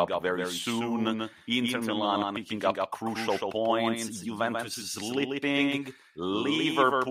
up very soon. Inter Milan picking up crucial points. Juventus slipping. Liverpool,